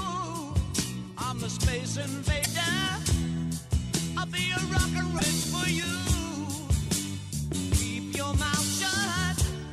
I'm the space invader. I'll be a rock and bitch for you.